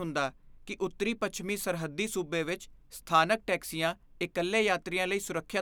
ਹੁੰਦਾ ਕੀ ਉੱਤਰੀ ਪੱਛਮੀ ਸਰਹੱਦੀ ਸੂਬੇ ਵਿੱਚ ਸਥਾਨਕ ਟੈਕਸੀਆਂ ਇਕੱਲੇ ਯਾਤਰੀਆਂ ਲਈ ਸੁਰੱਖਿਅਤ